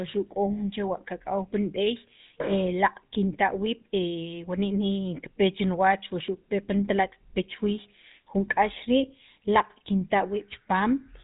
wuxu' k'o jun chewa' kak'aw pi nib'eey, laaq' kinta' wiib' wani' ne kipe chi niwach, wuxu' kipe pi nitalak', kipe chuwiij jun k'ax rii' laaq' kinta' wiib' chipaam